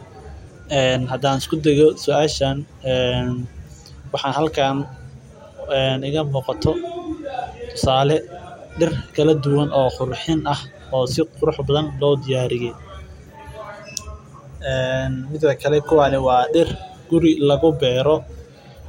Hadaan isku dayo suashan waxaa halkan iiga muuqda tusaale dir kala duban oo qurxin ah waa dir guri lagu beero